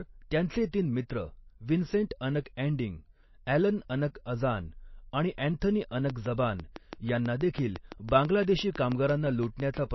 त्यांचे तीन मित्र, विन्सेंट अनक ॲंडिंग, ॲलन अनक अजान आणि अँथनी अनक जबान, यांना देखील बांगलादेशी कामगारांना लुटण्याचा